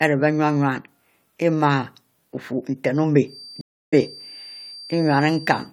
ari bie bie nyinu bie nne, Imie nten